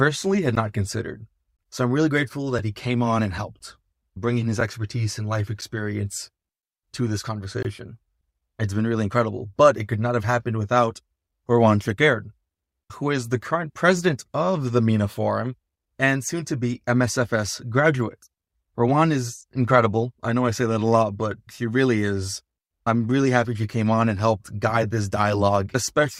personally had not considered. So I'm really grateful that he came on and helped, bringing his expertise and life experience to this conversation. It's been really incredible, but it could not have happened without Rawan Chaker, who is the current president of the MENA Forum and soon to be MSFS graduate. Erwan is incredible. I know I say that a lot, but he really is I'm really happy you came on and helped guide this dialogue, especially